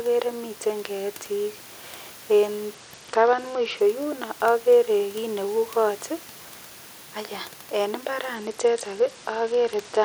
okere miten ketik, en taban mwisho yuno okere kiit neuu koot, ayaa en imbaranitok okere